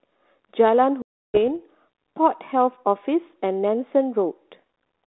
Jalan Hussein Port Health Office and Nanson Road